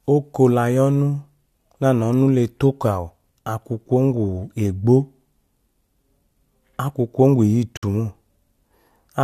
oko laaya ɔnu nana ɔnu le to oko awu aku kuwo ngwu egbo, aku kuwa ugwu iyitu mo